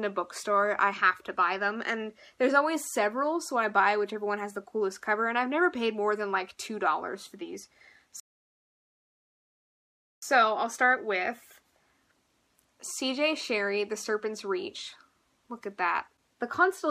a bookstore, I have to buy them. And there's always several, so I buy whichever one has the coolest cover. And I've never paid more than like $2 for these. So I'll start with CJ Cherryh, The Serpent's Reach. Look at that. The constellation